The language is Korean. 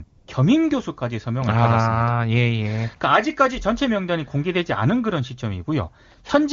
겸임 교수까지 서명을 아, 받았습니다. 예, 예. 그러니까 아직까지 전체 명단이 공개되지 않은 그런 시점이고요. 현직이